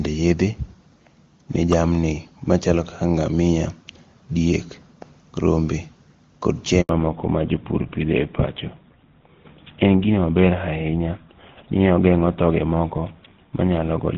yethe ni jamni machalo kaka ngamia, diek, rombe, kod chiaye mamoko majopur pitho e pacho, en gino maber ahinya ni ogengo' thoge moko manyalo go